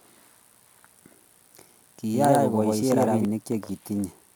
Kiyach kobaishe rabinik che kitinye